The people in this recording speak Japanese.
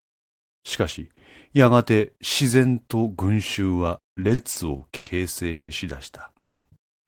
しかし、やがて自然と群衆は列を形成しだした。